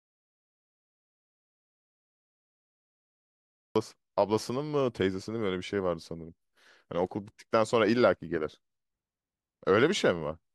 ablası, ablasının mı teyzesinin mi öyle bir şey vardı sanırım. Hani okul bittikten sonra illaki gelir. Öyle bir şey mi var?